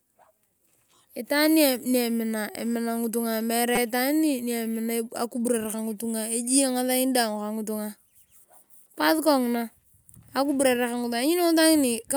Itwaan ni emina ngitunga meere itaan ni emina akiburare kangitunga ajie ngasani daang ka ngitunga pas kongina akiburare kongitunga lanyuni itwaan ngin i kama